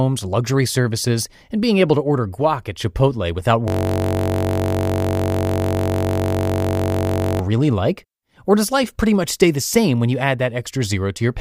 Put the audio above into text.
homes, luxury services, and being able to order guac at Chipotle without worrying really like? Or does life pretty much stay the same when you add that extra zero to your